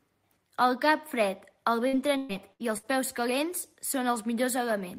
El cap fred, el ventre net i els peus calents són els millors elements.